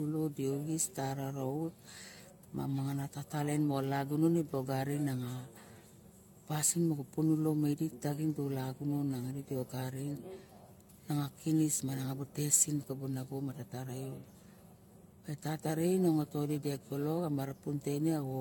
sulo ma mangan na kain talien moxa lagunon mibu ogarim miaing me tata re toni dek balok marapin teine